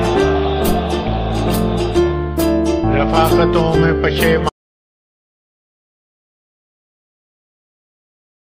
रफाकतों में पशेमानियां